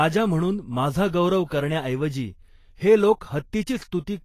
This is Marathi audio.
राजा म्हणून माझा गौरव करण्याऐवजी हे लोक हत्तीचीच स्तुती